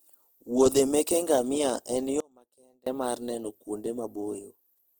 wuodhe meke ngamia en yo mar neno kuonde maboyo